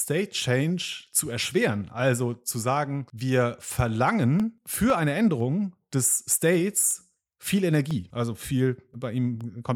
State Change zu erschweren. Also zu sagen, wir verlangen für eine Änderung des States viel Energie, also viel, bei ihm kommt